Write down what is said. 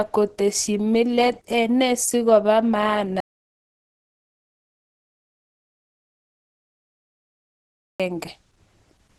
�kosteechi mileet� enee sigopa maana kipagenge